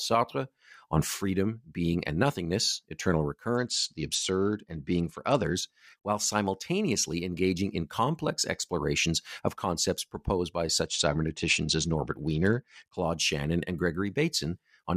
Sartre on freedom, being and nothingness, eternal recurrence, the absurd, and being for others, while simultaneously engaging in complex explorations of concepts proposed by such cyberneticians as Norbert Wiener, Claude Shannon, and Gregory Bateson on